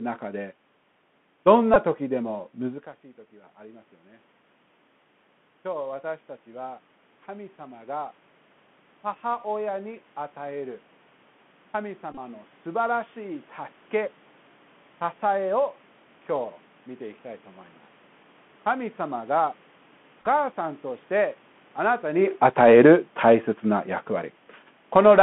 中でどんな時でも難しい時はありますよね。今日私たちは神様が母親に与える神様の素晴らしい助け支えを今日見ていきたいと思います。神様がお母さんとしてあなたに与える大切な役割。この